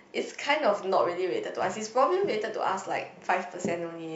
is kinds of not really weight the talk I is probably weighted to ask like five percent only